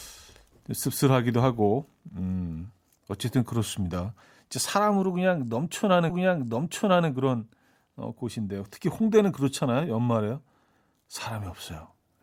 예, 씁쓸하기도 하고 음, 어쨌든 그렇습니다. 이제 사람으로 그냥 넘쳐나는 그런 어, 곳인데요. 특히 홍대는 그렇잖아요. 연말에요. 사람이 없어요.